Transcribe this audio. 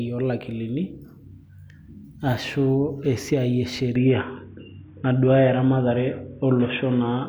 oolakilini ashu esiai e sheria naduaya eramatare olosho naa